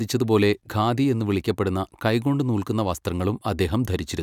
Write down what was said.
വാദിച്ചതുപോലെ ഖാദി എന്ന് വിളിക്കപ്പെടുന്ന കൈകൊണ്ട് നൂൽക്കുന്ന വസ്ത്രങ്ങളും അദ്ദേഹം ധരിച്ചിരുന്നു.